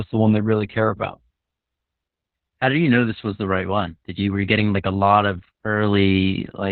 that's the one they really care about. How did you know this was the right one? Did you were you getting like a lot of early like